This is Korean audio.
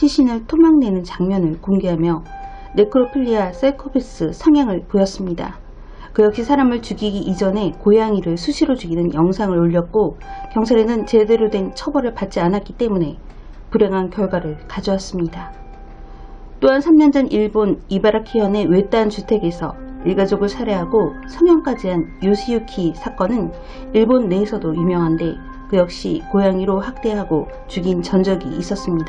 시신을 토막내는 장면을 공개하며 네크로필리아 사이코패스 성향을 보였습니다. 그 역시 사람을 죽이기 이전에 고양이를 수시로 죽이는 영상을 올렸고 경찰에는 제대로 된 처벌을 받지 않았기 때문에 불행한 결과를 가져왔습니다. 또한 3년 전 일본 이바라키현의 외딴 주택에서 일가족을 살해하고 성형까지 한 요시유키 사건은 일본 내에서도 유명한데 그 역시 고양이로 학대하고 죽인 전적이 있었습니다.